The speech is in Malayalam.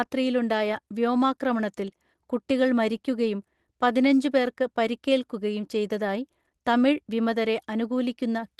രാത്രിയിലുണ്ടായ വ്യോമാക്രമണത്തിൽ കുട്ടികൾ മരിക്കുകയും പതിനഞ്ചു പേർക്ക് പരിക്കേൽക്കുകയും ചെയ്തതായി തമിഴ് വിമതരെ അനുകൂലിക്കുന്ന